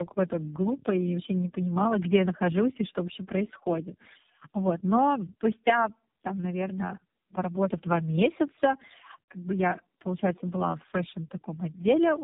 какое то глупой и вообще не понимала, где я нахожусь и что вообще происходит. Вот, но спустя там, наверное, поработав два месяца, как бы я, получается, была в фэшн таком отделе у